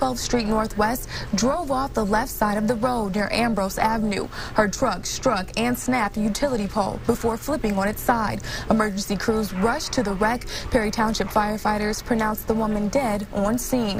12th Street Northwest drove off the left side of the road near Ambrose Avenue Avenue. Her truck struck and snapped a utility pole before flipping on its side. Emergency crews rushed to the wreck. Perry Township firefighters pronounced the woman dead on scene.